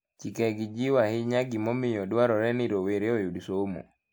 Chikegi jiwo ahinya gimomiyo dwarore ni rowere oyud somo.